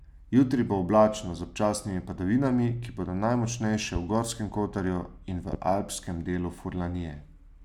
Jutri bo oblačno z občasnimi padavinami, ki bodo najmočnejše v Gorskem Kotarju in v alpskem delu Furlanije.